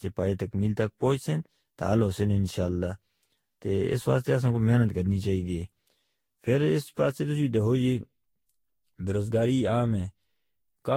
تاسے پائے تکمیل تک پہنچے تالو سن انشاءاللہ اس واسطے اسان کو میند کرنی چاہیے۔ پھر اس پاسے تسی دہو جی برزگاری عام ہے